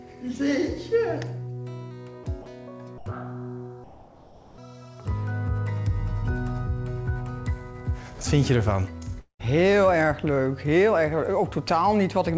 Wat vind je ervan? Heel erg leuk, heel erg Ook totaal niet wat ik